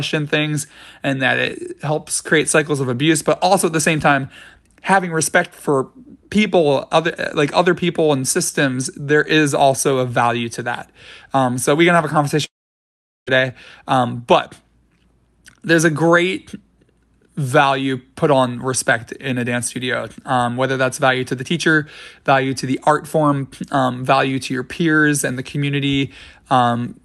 question things, and that it helps create cycles of abuse. But also at the same time, having respect for people other like other people and systems there is also a value to that um, so we can have a conversation day um, but there's a great value put on respect in a dance studio, um, whether that's value to the teacher, value to the art form, um, value to your peers and the community. Um,